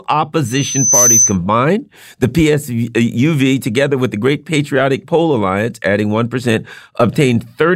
opposition parties combined. The PSUV, together with the Great Patriotic Pole Alliance, adding 1%, obtained